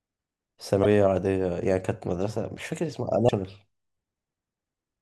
ثانويه عاديه يعني كانت مدرسه مش فاكر اسمها ناشونال